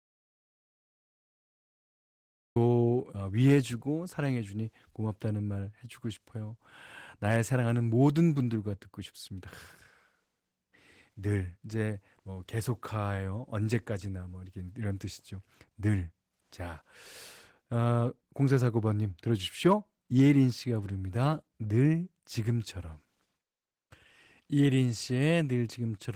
위로 어, 위해주고 사랑해주니 고맙다는 말 해주고 싶어요. 나의 사랑하는 모든 분들과 듣고 싶습니다. 늘 이제 뭐 계속하여 언제까지나 뭐 이렇게 이런 뜻이죠. 늘 자. 어, 공사사고 9번님 들어주십시오. 이혜린 씨가 부릅니다. 늘 지금처럼. 이혜린 씨의 늘 지금처럼